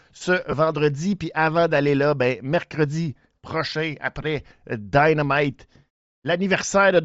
ce vendredi. Puis avant d'aller là, ben, mercredi prochain, après euh, Dynamite, l'anniversaire de